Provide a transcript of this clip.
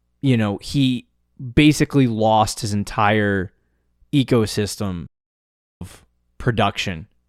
you know he basically lost his entire ecosystem of production